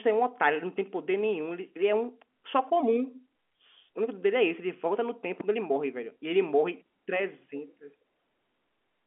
é um otário, ele não tem poder nenhum, ele, ele é um só comum. O único dele é esse, ele volta no tempo quando ele morre, velho. E ele morre 300.